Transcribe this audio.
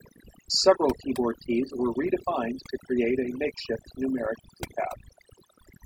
Several keyboard keys were redefined to create a makeshift numeric keypad.